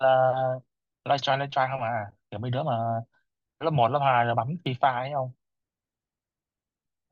là live try live try không à kiểu mấy đứa mà lớp một lớp 2 là bấm FIFA ấy không